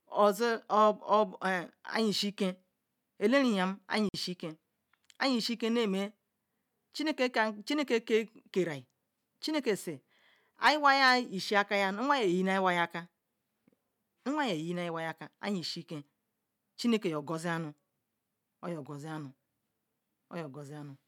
Alariyin kam ani hishi ken chineke okaro jowa enhen ike na were ye yin nujowa aka am ishi ke chineke yo gazi anu oyo gozin